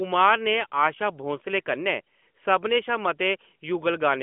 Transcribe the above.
कुमार ने आशा भोसले कन्नै सभनें शा मते युगल गाने